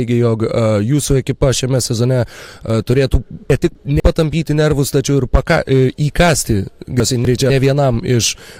teigia, jog jūsų ekipa šiame sezone turėtų ne tik patampyti nervus, tačiau ir paka, e, įkasti greičiausiai ne vienam iš